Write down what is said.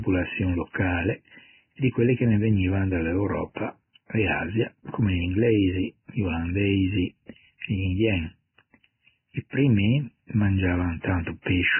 popolaçion locale de quelle che ne vegnivan da l'Euröpa e Asia comme i ingleixi, i olandeixi, i indien. I primmi, mangiavan tanto pescio,